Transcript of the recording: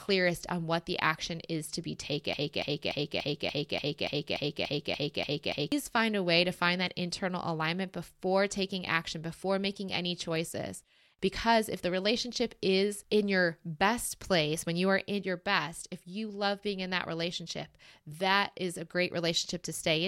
clearest on what the action is to be taken. please find a way to find that internal alignment before taking action, before making any choices. Because if the relationship is in your best place, when you are in your best, if you love being in that relationship, that is a great relationship to stay